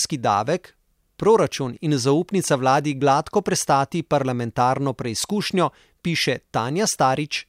davek, proračun in zaupnica vladi gladko prestati parlamentarno preizkušnjo, piše Tanja Starič